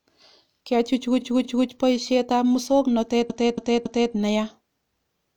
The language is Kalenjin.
Kechuchuch boishet ab musongnotet ne ya